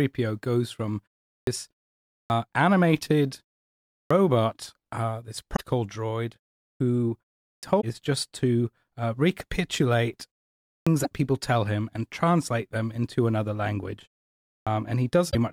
C3PO goes from this uh, animated robot, uh, this protocol droid, who his whole is just to uh, recapitulate things that people tell him and translate them into another language. Um, and he doesn't much